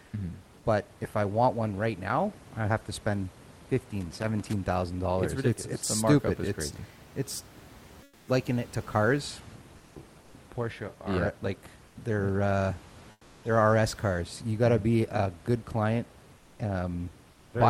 Mm-hmm. But if I want one right now, I have to spend fifteen, seventeen thousand dollars. It's ridiculous. It's, it's the markup stupid. is it's, crazy. It's liken it to cars. Porsche are yeah. like their uh, their RS cars. You got to mm-hmm. be a good client. Um, it's very bought